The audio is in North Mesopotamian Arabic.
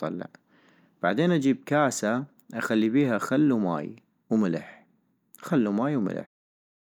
اطلع - بعدين اجيب كاسة اخلي بيها خل وماي وملح،